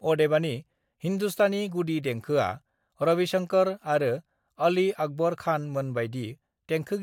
"अदेबानि, हिन्दुस्तानी गुदि देंखोआ रविशंकर आरो अली अकबर खान मोन बायदि